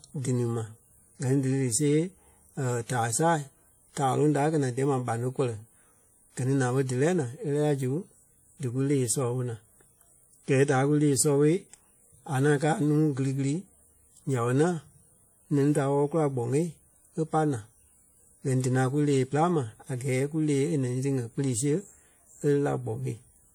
díniŋ ma. Gɛ ni dí dí see taa saa, taa loŋ da e kɛ̀ naa díyɛ ma ɓaleŋ-kɔlɛ. Gɛ ni naa ɓé dí lɛɛ naa e lɛ́ɛ la zu dí kú lée sɔlɔ ɓo naa. Gɛɛ da kú lée sɔlɔ ɓo a ŋaŋ kɛ́ a nuu kili kili, nyaa ɓé ŋaŋ nɛni da e wɔ́lɔ kula gbɔgee e pai naa. Gɛ ni dí ŋaŋ kú lɛ́ɛ pîlaŋ ma a gɛɛ kú lée e nɛnî ti ŋa kpiri síɣe e lí la gbɔgee.